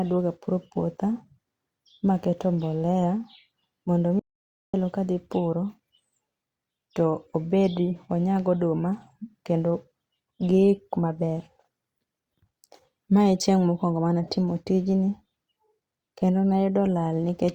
naduogo apuro puotha, maketo mbolea mondo mi machielo kadhipuro, to obedi onyag oduma kendo giik maber. Mae e chieng' mokwongo manatimo tijni, kendo nayudo lal nikech